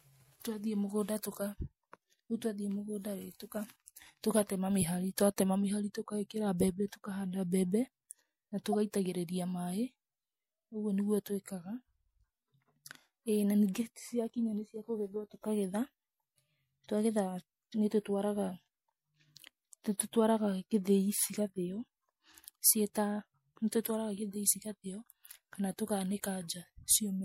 twathiĩ mũgũnda tũka, rĩu twathiĩ rĩ, mũgũnda tũgatema mĩhari. Twatema mĩhari tũgekĩra mbembe, tũkahanda mbembe na tũgaitagĩrĩria maĩ, ũguo nĩguo twĩkaga. ĩĩ na ningĩ ciakinya nĩ ciakũgethwo tũkagetha, twagetha nĩtũtwaraga gĩthĩi cigathĩo ciĩ ta, nĩ tũtwaraga gĩthĩi cigathĩo kana tũka anĩka nja ciũme